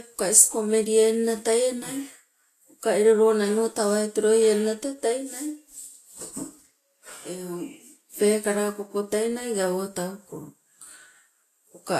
Peepoka ispo meliaingna teie nai, oka elo loo nanotawai toloiena tee tei nai eu peekala okopo tei nai gawotauko, oka